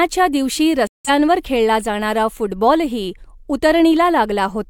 सणाच्या दिवशी रस्त्यांवर खेळला जाणारा फुटबॉलही उतरणीला लागला होता.